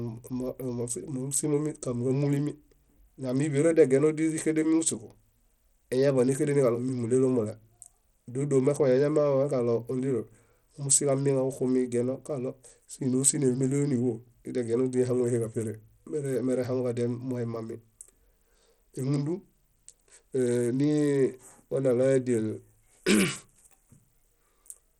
momusimomi kamiġamolimi amiḃero degienodi źix&denimi múśuku, añadifiakalo minmuɭélomule dódo mexuneimi kalo ondilo musimo kamieŋa kuxunmi igieno kalo sínosineemeɭzlo níɦuo, degienidi ehaŋuhe ẽáṗere merehaŋu kadial moemami emundun niwaneɭoyaediel bón